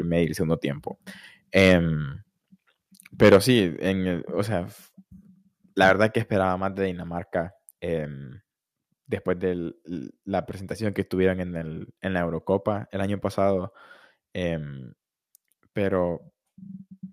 primer y el segundo tiempo. Em, pero sí, en, o sea, la verdad que esperaba más de Dinamarca. Em, después de la presentación que tuvieron en, la Eurocopa el año pasado. Em, pero